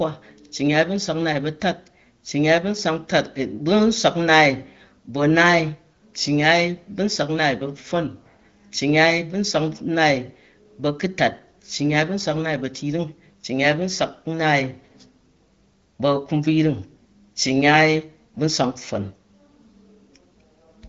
cci-nyyai bu nswak-nnaai bu a̱tat, cci-nyyai bu nswak-nnaai bu a̱naai, cci-nyyai bu nswak-nnaai bu a̱pfon, cci-nyyai bu nswak-nnaai bu a̱ku̱tat, cci-nyyai bu nswak-nnaai bu a̱tu̱yring, cci-nyyai bu nswak-nnaai bu a̱nu̱nai, cci-nyyai bu nswak-nnaai bu a̱kumbvuyring, cci-nyyai bu nswak npfon.